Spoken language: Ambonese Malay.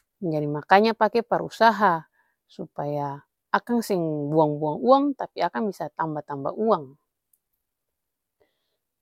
Jadi makanya pake par usaha, supaya akang seng buang-buang uang tapi akang bisa tamba-tamba uang.